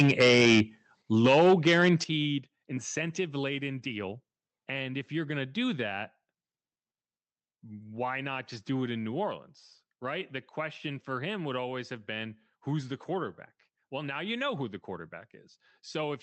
a low guaranteed, incentive laden deal. And if you're going to do that, why not just do it in New Orleans, right? The question for him would always have been who's the quarterback? Well, now you know who the quarterback is. So if